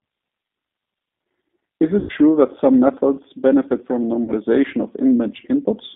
It is true that some methods benefit from normalization of image inputs.